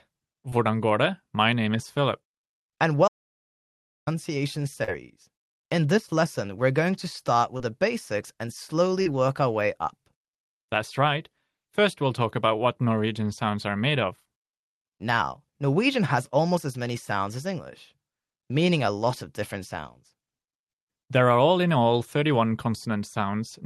Hvordan My name is Philip. And welcome pronunciation series. In this lesson, we're going to start with the basics and slowly work our way up. That's right. First, we'll talk about what Norwegian sounds are made of. Now, Norwegian has almost as many sounds as English meaning a lot of different sounds. There are all in all 31 consonant sounds,